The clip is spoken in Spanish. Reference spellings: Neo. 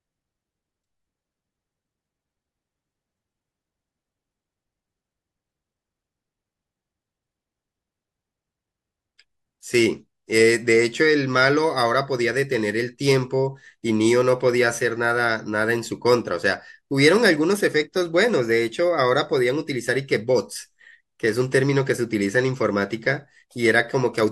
Sí, eh, de hecho el malo ahora podía detener el tiempo y Neo no podía hacer nada, nada en su contra. O sea, hubieron algunos efectos buenos. De hecho, ahora podían utilizar y que bots, que es un término que se utiliza en informática y era como que